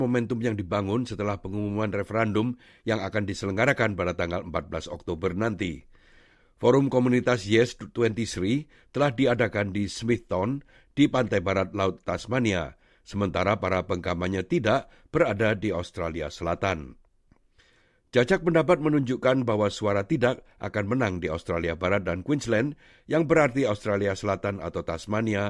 momentum yang dibangun setelah pengumuman referendum yang akan diselenggarakan pada tanggal 14 Oktober nanti. Forum Komunitas Yes 23 telah diadakan di Smithtown di pantai barat Laut Tasmania, sementara para pengkampanye tidak berada di Australia Selatan. Jajak pendapat menunjukkan bahwa suara tidak akan menang di Australia Barat dan Queensland, yang berarti Australia Selatan atau Tasmania